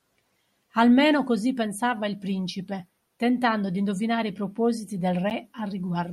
Almeno così pensava il principe, tentando di indovinare i propositi del re a riguardo.